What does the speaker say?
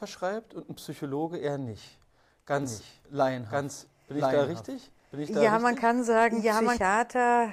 verschreibt und ein Psychologe eher nicht. Ganz laienhaft. Bin ich da richtig? Ja, man kann sagen, Psychiater